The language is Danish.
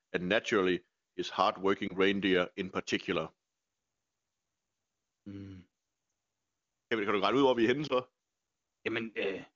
and naturally, his hard-working reindeer in particular. Mm. Kan, kan du regne ud, hvor vi er henne så? Jamen, øh,